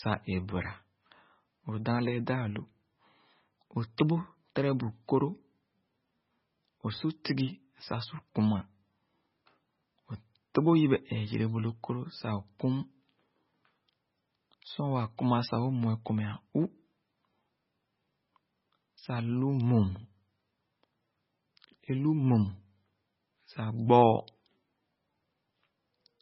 sah e-buera, õ-dana lee daa-hi, õ-tõbõb tere bu kóró, õ-su tigi sah su kuma, õ-tõbõb yibe ẽẽ yere bu lo kóró sah õ-kum. Sor waa kuma sah, õ-mue kɔr mea uh sah lu müm, lu müm sah gbɔ̃ɔ̃.